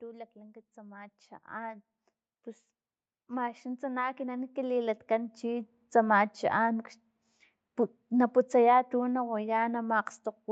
laklank tsama chaan pus max nust na ekinan kililatkan chintsama chaan na putsaya tuna waya na mastokgwiliya